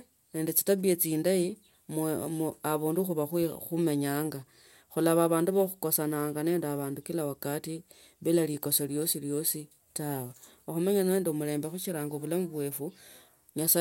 nedne tsi tabia tsindayi, mu avundu khuva khu, khumenyanga, khulava vandu va khukosananga nende avandu kila wakati bila likase lyosi lyosi tawe. Khumenya nende omulembe khu shiranga vulamu vwefu nyasaye